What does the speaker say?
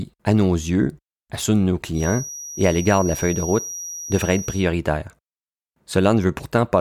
à nos yeux, à ceux de nos clients et à l'égard de la feuille de route, devrait être prioritaire. Cela ne veut pourtant pas